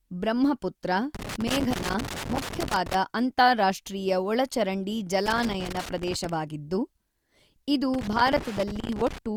ಗಂಗಾ-ಬ್ರಹ್ಮಪುತ್ರ-ಮೇಘನಾ ಮುಖ್ಯವಾದ ಅಂತಾರಾಷ್ಟ್ರೀಯ ಒಳಚರಂಡಿ ಜಲಾನಯನ ಪ್ರದೇಶವಾಗಿದ್ದು, ಇದು ಭಾರತದಲ್ಲಿ ಒಟ್ಟು